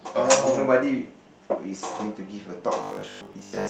uh I mean nobody is going to give a talk about the show is just a